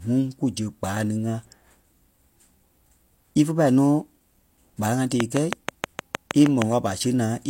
ŋuŋ ku zi gbalaŋ ti ŋa. Ífe pâi nɔ́ gbalaŋ-ŋa tíi kɛ̂i é mɔlɔŋ kao ɓa sii naa